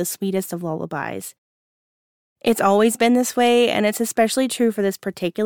the sweetest of lullabies. It's always been this way, and it's especially true for this particular